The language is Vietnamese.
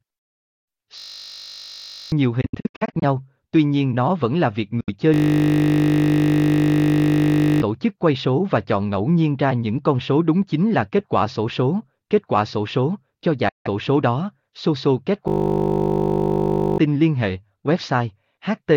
Sổ nhiều hình thức khác nhau, tuy nhiên nó vẫn là việc người chơi tổ chức quay số và chọn ngẫu nhiên ra những con số đúng chính là kết quả sổ số, kết quả sổ số, cho giải sổ số đó, số số kết quả tin liên hệ, website,